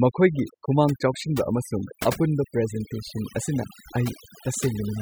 ꯃꯈꯣꯏꯒꯤ ꯈꯨꯃꯥꯡ ꯆꯥꯎꯁꯤꯟꯕ ꯑꯃꯁꯨꯡ ꯑꯄꯨꯟꯕ ꯄ꯭ꯔꯖꯦꯟꯇꯦꯁꯟ ꯑꯁꯤꯅ ꯑꯩ ꯇꯁꯦꯡꯅ